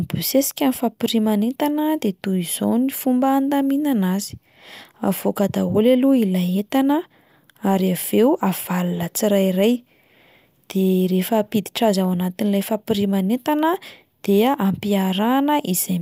mibosesika ny fampiriman'entana de toy izao ny fomba fandaminana azy: avoaka daholo aloha ilay entana ary avy eo avalona tsirairay, de rehefa hampiditra azy ao anatin'ilay fampiriman'entana dia ampiarahana izay